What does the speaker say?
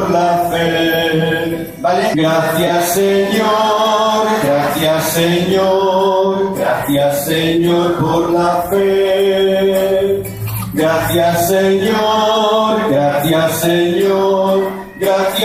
la fe. ¿Vale? Gracias Señor, gracias Señor, gracias Señor por la fe. Gracias Señor, gracias Señor, gracias